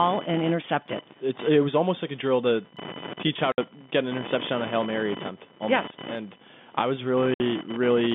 ball and intercept it. It's it was almost like a drill to teach how to get an interception on a hail mary attempt almost. Yeah. And I was really really